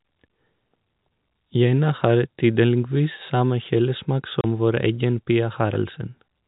Jenna har tydeligvis samme kjolesmak som vår egen Pia Haraldsen.